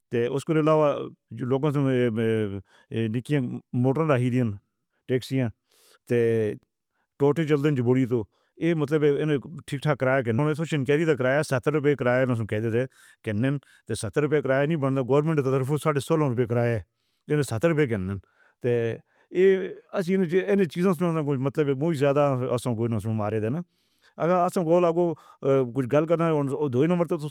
تُو اُسکے علاوہ تُو مطلب ٹھیک ٹھاک کرایا۔ ستتر روپے کرایا نہیں گورنمنٹ کُجھ غلط کرنا ہے۔